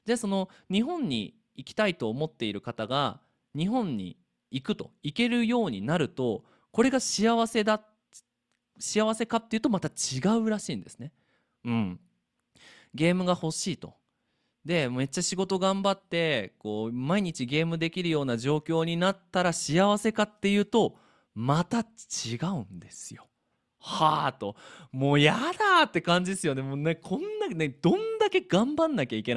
じゃあその日本に行きたいと思っている方が日本に行くと行けるようになるとこれが幸せだ幸せかっていうとまた違うらしいんですね。うん、ゲームが欲しいとでめっちゃ仕事頑張ってこう毎日ゲームできるような状況になったら幸せかっていうとまた違うんですよ。はあともうやだって感じですよねもうねこんなねどんだけ頑張んなきゃいけ